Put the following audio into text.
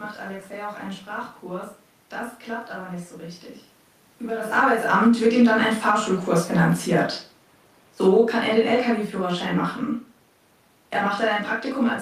macht Alexei auch einen Sprachkurs. Das klappt aber nicht so richtig. Über das Arbeitsamt wird ihm dann ein Fahrschulkurs finanziert. So kann er den Lkw-Führerschein machen. Er macht dann ein Praktikum als